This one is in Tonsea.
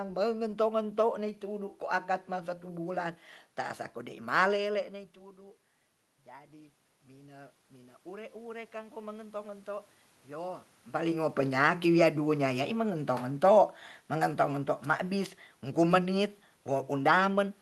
mengentou-ngentou ne tudu ko akat ma satu bula ta sode malei le lei nei tudu jadi mine mine ure-urekang ko mengento ngento yo balingo penyaki wiya dunia ya i mengento mento, mengento mento ma'bis ukumenit woundamen